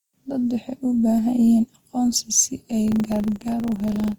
Dadku waxay u baahan yihiin aqoonsi si ay gargaar u helaan.